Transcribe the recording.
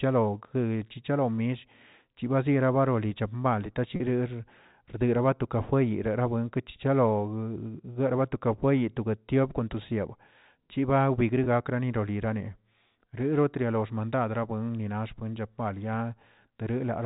chalog chichelamill chibaziera baroli malitashiri drirak to kafey rirabuenki chichalo bueregato to kafeyet tiop kon tisiaw chiba wbigrigak linrorarene lerotria xmandad na buen li xnax buecha lia teraralara